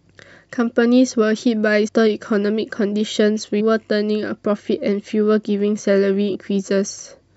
companies were hit by softer economic conditions with fewer turning a profit and fewer giving salary increases